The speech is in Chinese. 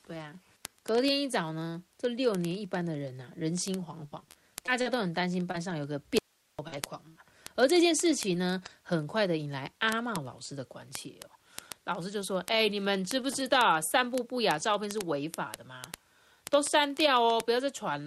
”对啊，隔天一早呢，这六年一班的人啊，人心惶惶，大家都很担心班上有个变拍狂嘛。而这件事情呢，很快的引来阿茂老师的关切哦。老师就说：“哎，你们知不知道啊，散布不雅照片是违法的吗？都删掉哦，不要再传了。